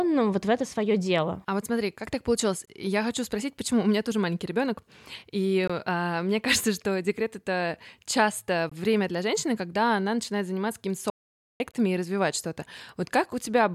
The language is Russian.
вот в это свое дело. А вот смотри, как так получилось? Я хочу спросить, почему у меня тоже маленький ребенок, и а, мне кажется, что декрет это часто время для женщины, когда она начинает заниматься какими-то проектами и развивать что-то. Вот как у тебя